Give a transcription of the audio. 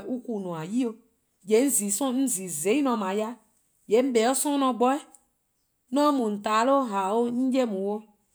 an-a' ku :nmor-' 'yi 'o. :yee' 'on zi :zai' nor-dih, :yee' 'on 'kpa 'de 'sororn' nor bo 'weh, :mor 'on mu :on taa 'de 'wluh 'o :ao' 'on 'ye on 'o,